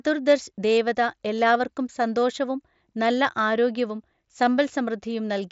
ചതുർദർശ് ദേവത എല്ലാവര്ക്കും സന്തോഷവും, നല്ല ആരോഗ്യവും, സമ്പല് സമൃദ്ധിയും നല്കി